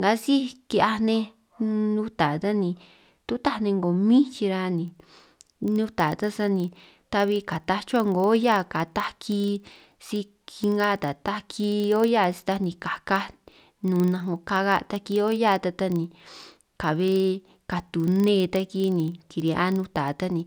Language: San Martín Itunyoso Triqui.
nga síj ki'hiaj nuta ta ni tutaj nej 'ngo mín chira ni, nuta ta sani ta'bi kataj chuhua 'ngo olla kataj ki si kinga ta taki olla taj ni kakaj nun nnanj 'ngo kaga' taki olla ta ta ni, ka'be katu nne taki ni kiri'hia nuta ta ni